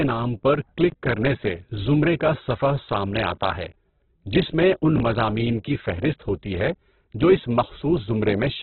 نام پر کلک کرنے سے زمرے کا صفحہ سامنے آتا ہے جس میں ان مضامین کی فہرست ہوتی ہے جو اس مخصوص زمرے میں